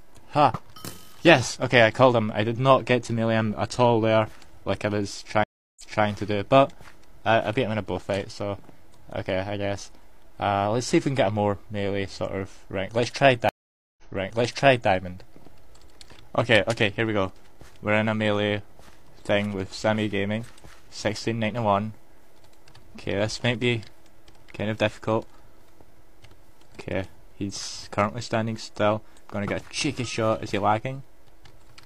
Ha. Yes! Okay, I called him. I did not get to melee him at all there, like I was trying to do, but I beat him in a bow fight, so okay, I guess. Uh, let's see if we can get a more melee sort of rank. Let's try diamond. Okay, okay, here we go. We're in a melee thing with semi-gaming. 1691. Okay, this might be Kind of difficult. Okay, he's currently standing still. Gonna get a cheeky shot. Is he lagging?